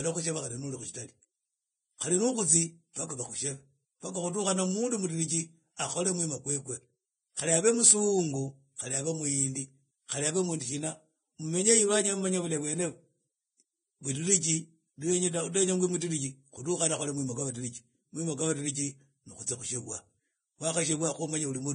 bala khusheba khali ni oli khusitali ni okuzi mpaka bakhushebe khudukhana umundu mudiriji akhole mwima khwekhwe kali abe musngu khali abe muhindi khali abe mundu shina mumenye elwanyi eyo mumanyi bulahi bwene idiriji ni ndenya mbe mudiriji khudukha mbe nu mwima khwa badiriji na mwima khwa badiriji ni khushebwa ni bakhashebwa khu umanye uli mundu